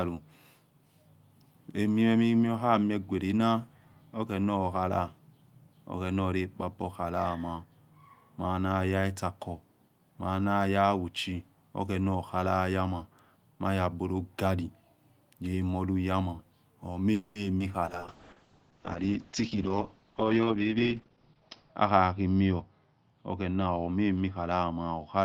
omime mewo eyohamie guorena oghena okhala oghena horekpagbor khala ama mah naya etsako mah naya auchi oghena okhala yamah mahyakpolo ghallo ye amorluyamah humamokhala itsihilo oya whewhe akha khege mior oghena omamo khalamah okhala